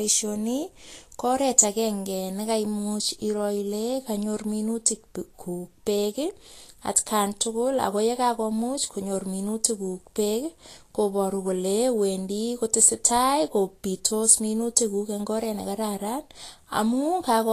boisioni, ko oret akenge nekaimuch iro ile kanyor minutikuk beek ii atkan tugul, ako ye kakomuch konyor minutikuk beek, koboru kole wendi kotesetai kobitos minutikuk eng oret ne kararan, amu